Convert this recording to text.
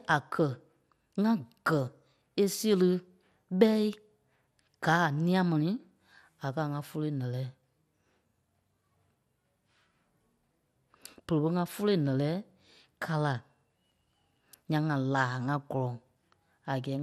a kɛ́ ŋa gɛ e serii ɓɛ́i káa a nia mɛni a kɛ́ a ŋa voloi nɛ́lɛɛ. Pere ɓe ŋa voloi nɛ́lɛɛ ka la. Nyaŋ ŋa laa ŋa gɔ̀lɔŋ a gɛɛ